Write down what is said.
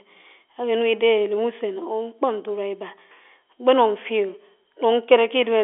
áwinúñ idé élémúsèn or mkpó ñfùrùá ibà, mkpènúñ ñfeel, ùñ ñkérè k'idém